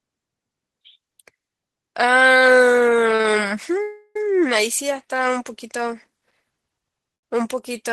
Ah, hmm, ahí sí ya está un poquito, un poquito